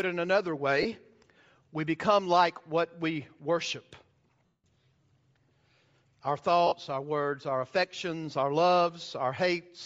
it another way we become like what we worship. Our thoughts, our words, our affections, our loves, our hates,